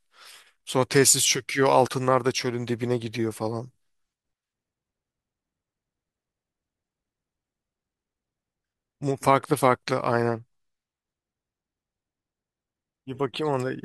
Sonra tesis çöküyor altınlar da çölün dibine gidiyor falan. Bu farklı farklı aynen. Bir bakayım ona.